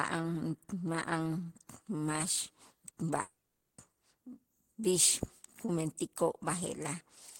ma'an ma'an max b'a'ax b'ix kumentikoo' b'aje'laj